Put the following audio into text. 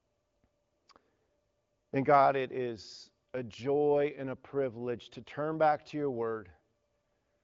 And God, it is a joy and a privilege to turn back to your word